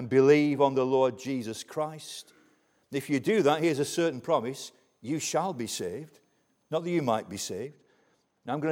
and believe on the Lord Jesus Christ. If you do that, here's a certain promise you shall be saved. Not that you might be saved. Now, I'm going